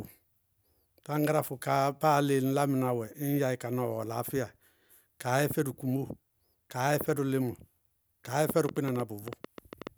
Táñgáráfʋ ká báa léé ŋñlámɩná wɛ, ññ ya-ɩ ka ná ɔɔ laáfɩya. Kaá yɛ fɛdʋ komóo, kaá yɛ fɛdʋ lɩmɔ, kaá yɛ fɛdʋ kpɩnaná bʋ vʋʋ.